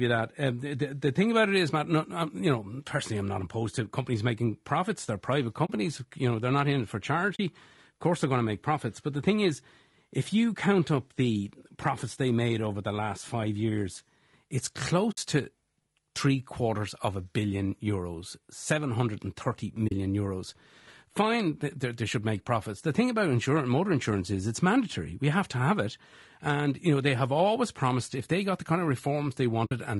you that. Um, the, the, the, thing about it is, Matt, um, you know, personally, I'm not opposed to companies making profits. They're private companies, you know, they're not in it for charity. Of course, they're going to make profits. But the thing is, if you count up the profits they made over the last five years, it's close to three quarters of a billion euros, 730 million euros. Fine, they, they should make profits. The thing about insurance, motor insurance is it's mandatory. We have to have it. And, you know, they have always promised if they got the kind of reforms they wanted, and